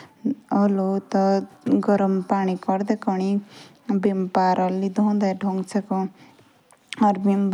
धारिये दो। तेतली क्रदे दंगसे धोए। जो से